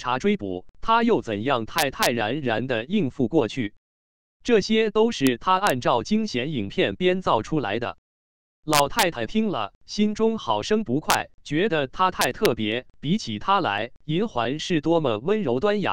查追捕，他又怎样泰泰然然地应付过去。这些都是他按照惊险影片编造出来的。老太太听了，心中好生不快，觉得他太特别，比起他来，银环是多么温柔端雅